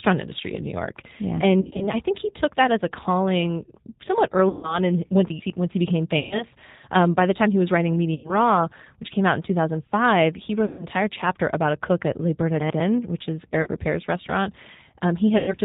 restaurant industry in New York. Yeah. And and I think he took that as a calling somewhat early and once he once he became famous. Um, by the time he was writing Medium Raw, which came out in 2005, he wrote entire chapter about a cook at Le Bernardin, which is Eric Ripert's restaurant. Um, he had worked in